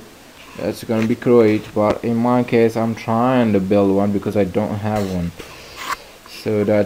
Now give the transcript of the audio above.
it's gonna be great but in my case I'm trying to build one because I don't have one so that's